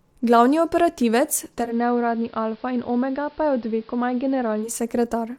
Glavni operativec ter neuradni alfa in omega pa je od vekomaj generalni sekretar.